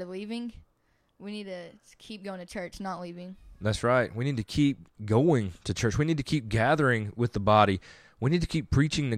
leaving. We need to keep going to church, not leaving. That's right. We need to keep going to church. We need to keep gathering with the body. We need to keep preaching the